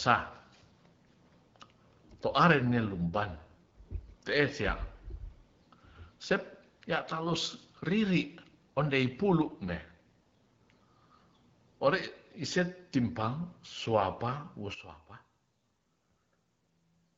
toaren ne luamban te'ere sia sep ya talos riri' ondei pulu'ne ore ise timpang suapa wo suapa